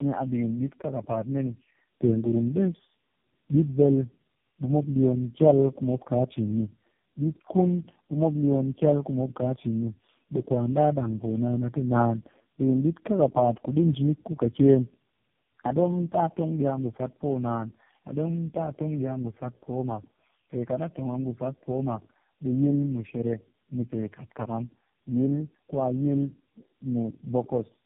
ni a ɗigin ɓit kakapaat ndee ni, pe ngurum ɗes ɓit vel ɓe mop lyon kyal ku mop ka cin ni, ɓit kun mop lyon kyal ku mopka cin ni. Ɓe kwan ɗa ɗang po naan a tɨ naan ɗigin ɓit kakapaat ɗi nji ƙɨkyen, a ɗom tɨ a tong ɗii a ngu sat poo naan, a ɗom tɨ a ɗe a ngu sat poo mak, pe kat a tong a ngu sat po mak ɓe yil mushere ni pe kat kakam, yil ku a yil mu bokkos